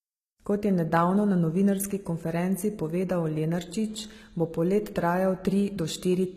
Kot je nedavno na novinarski konferenci povedal Lenarčič, bo polet trajal tri do štiri